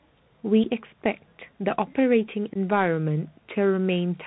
we expect the operating environment to remain